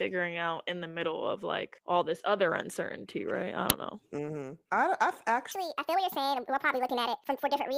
figuring out in the middle of like all this other uncertainty, right? I don't know. Mm-hmm. I, I've actually I feel what you're saying. We're probably looking at it from for different